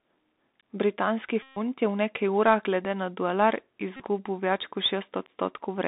Britanski funt je v nekaj urah glede na dolar izgubil več kot šest odstotkov